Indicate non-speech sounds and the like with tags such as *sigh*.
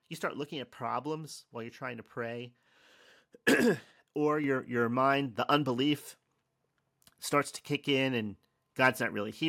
You start looking at problems while you're trying to pray. *clears throat* or your your mind, the unbelief starts to kick in and God's not really